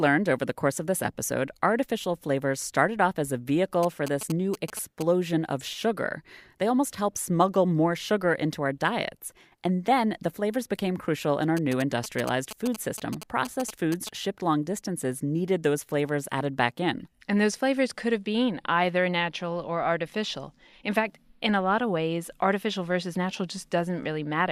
learned over the course of this episode, artificial flavors started off as a vehicle for this new explosion of sugar. They almost helped smuggle more sugar into our diets. And then the flavors became crucial in our new industrialized food system. Processed foods shipped long distances needed those flavors added back in. And those flavors could have been either natural or artificial. In fact, in a lot of ways, artificial versus natural just doesn't really matter.